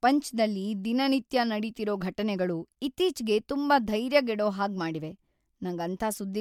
ಪ್ರಪಂಚ್ದಲ್ಲಿ ದಿನನಿತ್ಯ ನಡೀತಿರೋ ಘಟನೆಗಳು ಇತ್ತೀಚ್ಗೆ ತುಂಬಾ ಧೈರ್ಯಗೆಡೋ ಹಾಗ್‌ ಮಾಡಿವೆ, ನಂಗ್‌ ಅಂಥ